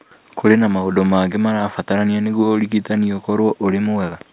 Kũrĩ na maũndũ mangĩ marabatarania nĩguo ũrigitani ũkorũo ũrĩ mwega.